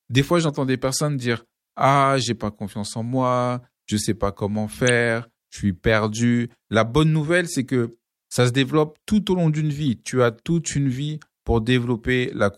Des fois, j'entends des personnes dire "Ah, j'ai pas confiance en moi, je sais pas comment faire, je suis perdu." La bonne nouvelle, c'est que ça se développe tout au long d'une vie. Tu as toute une vie pour développer la